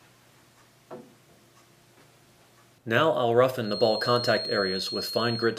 Now I'll roughen the ball contact areas with fine grit